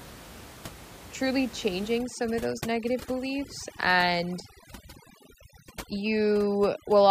truly changing some of those negative beliefs and you will